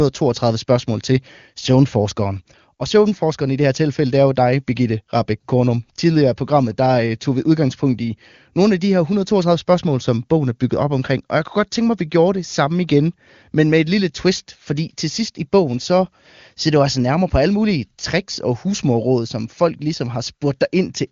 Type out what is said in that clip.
132 spørgsmål til søvnforskeren. Og søvnforskeren i det her tilfælde, det er jo dig, Birgitte Rabeck Kornum. Tidligere i programmet, der øh, tog vi udgangspunkt i nogle af de her 132 spørgsmål, som bogen er bygget op omkring. Og jeg kunne godt tænke mig, at vi gjorde det samme igen, men med et lille twist, fordi til sidst i bogen, så ser du altså nærmere på alle mulige tricks og husmorråd, som folk ligesom har spurgt dig ind til